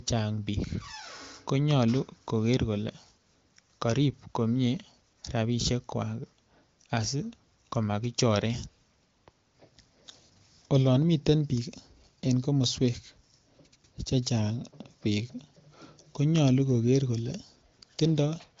chang bik ko nyolu koger kole karib komie rabisiek kwak asi komakichoren olon miten en komoswek Che Chang bik konyolu koger kole tindoi